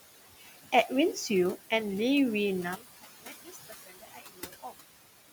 Edwin Siew and Lee Wee Nam has met this person that I know of